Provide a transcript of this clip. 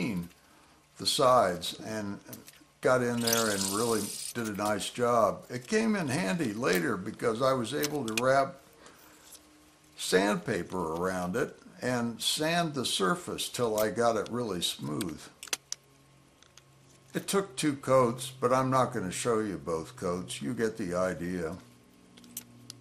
the sides and got in there and really did a nice job. It came in handy later because I was able to wrap sandpaper around it and sand the surface till I got it really smooth. It took two coats, but I'm not going to show you both coats. You get the idea.